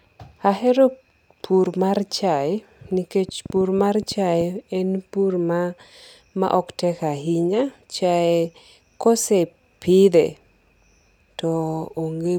Ahero pur mar chae nikech pur mar chai en pur ma ma ok tek ahinya. Chae kosepidhe to onge